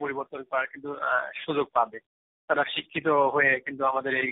পরিবর্তন করার কিন্তু আহ, সুযোগ পাবে তারা শিক্ষিত হয়ে কিন্তু আমাদের এই